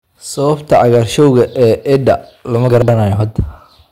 Sababta cagaarshowga A E-da lama garanayo hadda.